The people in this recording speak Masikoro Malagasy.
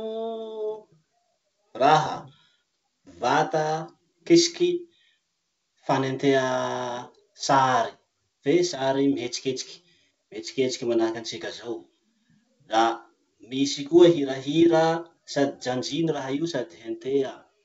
raha: vata, kesiky, fanentea sary, fe sary mihetsiketsiky, mihetsiketsiky manahaky antsika zao. La misy koa hirahira sady janjiny raha io sady hentia.